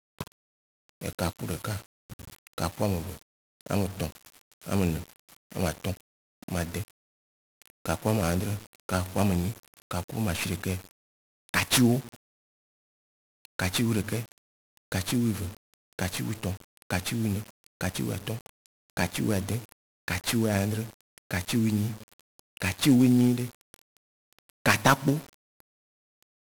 Eka ku ɖeka, eka ku ameve, ametɔ, amene amatɔ̃, amade, kaku amãdrẽ, kaku amenyi, kaku amadhiɖeke, katsiwó, katsiwóɖeke, katsiwoive, katsi wotɔ, katsi wone, katsi woatɔ̃, katsi woadẽ, katsi woãdrẽ, katsi woenyi, katsi woenyi ɖe, katakpo.